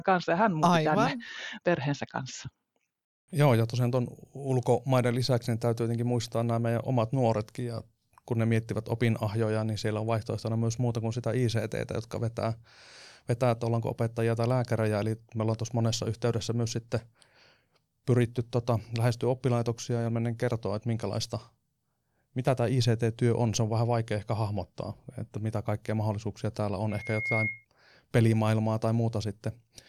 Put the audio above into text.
kanssa ja hän muutti Aivan. tänne perheensä kanssa. Joo, ja tosiaan tuon ulkomaiden lisäksi niin täytyy jotenkin muistaa nämä meidän omat nuoretkin, ja kun ne miettivät opinahjoja, niin siellä on vaihtoehtona myös muuta kuin sitä ICTtä, jotka vetää vetää, että ollaanko opettajia tai lääkärejä, eli me ollaan tuossa monessa yhteydessä myös sitten pyritty tota, lähestyä oppilaitoksia ja mennä kertoa, että minkälaista, mitä tämä ICT-työ on, se on vähän vaikea ehkä hahmottaa, että mitä kaikkea mahdollisuuksia täällä on, ehkä jotain pelimaailmaa tai muuta sitten,